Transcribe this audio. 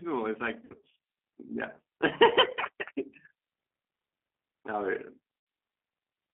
mismo, exacto. Ya. A ver,